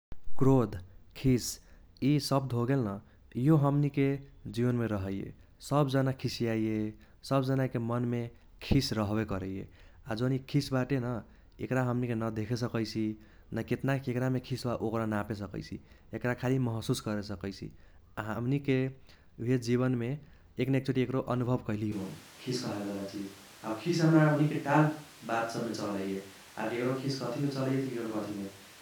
क्रोध खीस इसब्द होगेल न इहो हमनीके जीवनमे रहैये । सब जाना खिसियाइये, सब जानाके मनमे खीस रहबे करैये । आ इ जौन खीस बाटे न एक्रा हमनीके न देखेसकैसी न केतना केक्रामे खीस बा ओक्रा नापे सकैसी एक्रा खाली महसूस करेसकैसी । आ हमनीके उइहे जीवनमे एक न एक चोटी एक्रो अनुभव कैलिही होम खीस कहेवाला चिज । आब खीस हमरा हमनीके टाल बात सबमे चलैये । आब केक्रो खीस कथीमे चलैये त केक्रो कथीमे,